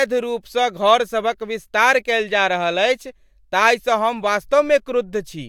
रूपसँ घर सभक विस्तार कयल जा रहल अछि ताहिसँ हम वास्तवमे क्रुद्ध छी।